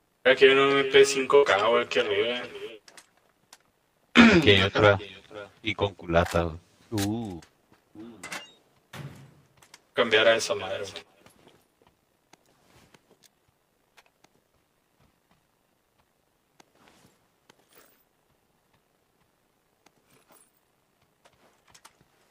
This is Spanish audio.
Aquí hay un MP5K o que arriba. Aquí hay otra. Y con culata. Uh. Cambiar a esa madre.